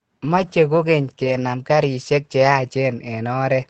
meche kogeny, keneem karishek cheyachen eng oret